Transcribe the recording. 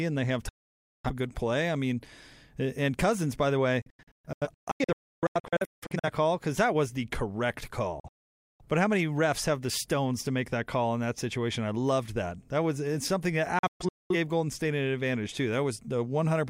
and they have a good play. I mean, and Cousins, by the way, uh, I give the ref a lot of credit for making that call because that was the correct call. But how many refs have the stones to make that call in that situation? I loved that. That was it's something that absolutely gave Golden State an advantage too. That was the 100%